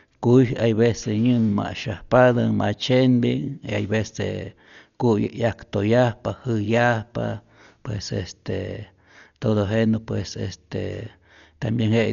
kuy hay vece yänhma'syajpatä matzyenpi'k y hay vece ku'yi 'yaktoyajpa, jäyajpa, pues este todo jenä pues este tambien